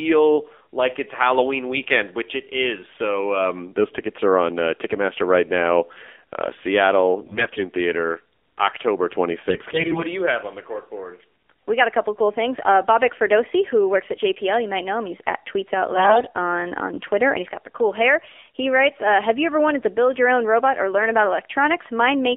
feel like it's Halloween weekend, which it is. So um, those tickets are on uh, Ticketmaster right now. Seattle Neptune Theater, October 26th. Katie, what do you have on the corkboard? we got a couple cool things. Uh, Bobak Ferdowsi, who works at JPL, you might know him. He's at Tweets Out Loud on, on Twitter, and he's got the cool hair. He writes, uh, "Have you ever wanted to build your own robot or learn about electronics? Mind